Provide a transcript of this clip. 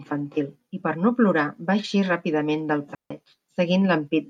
infantil, i per no plorar va eixir ràpidament del passeig, seguint l'ampit